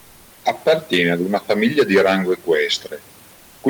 Appartiene ad una famiglia di rango equestre,